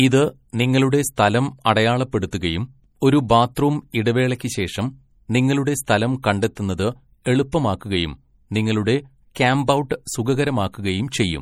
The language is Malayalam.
ഇത് നിങ്ങളുടെ സ്ഥലം അടയാളപ്പെടുത്തുകയും ഒരു ബാത്ത്റൂം ഇടവേളയ്ക്ക് ശേഷം നിങ്ങളുടെ സ്ഥലം കണ്ടെത്തുന്നത് എളുപ്പമാക്കുകയും നിങ്ങളുടെ ക്യാമ്പൗട്ട് സുഖകരമാക്കുകയും ചെയ്യും.